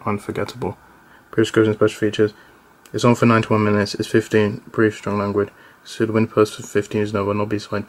unforgettable. Prescription special features. It's on for 91 minutes. It's 15. Brief, strong language. Should win post for 15 is one. not be signed